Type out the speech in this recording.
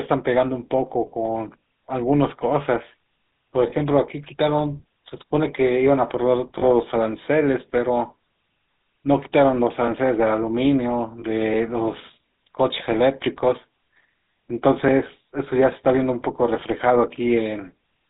están pegando un poco con algunas cosas. Por ejemplo, aquí quitaron, se supone que iban a probar todos los aranceles, pero no quitaron los aranceles del aluminio, de los coches eléctricos. Entonces, eso ya se está viendo un poco reflejado aquí